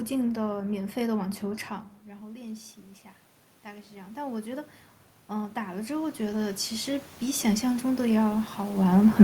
近的免费的网球场，然后练习一下，大概是这样。但我觉得，嗯，打了之后觉得其实比想象中的要好玩很